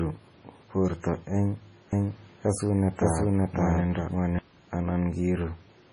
borto eng kasunet ab ngw�onindo anan kiruu